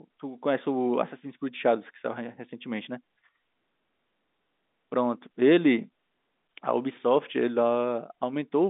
tu conhece o Assassin's Creed Shadows que saiu re- recentemente, né? Pronto. Ele a Ubisoft ela aumentou